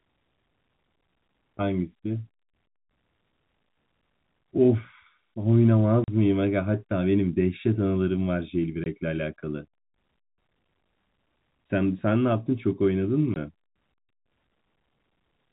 Hangisi? Of oynamaz mıyım aga? Hatta benim dehşet anılarım var jailbreak'le alakalı. Sen sen ne yaptın? Çok oynadın mı?